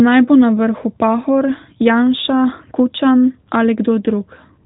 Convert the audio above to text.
naj bo na vrhu pahor, janša, kučan ali kdo drug.